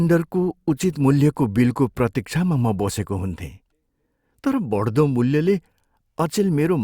सिलिन्डरको उचित मूल्यको बिलको प्रतिक्षामा म बसेको हुन्थेँ, तर बढ्दो मूल्यले अचेल मेरो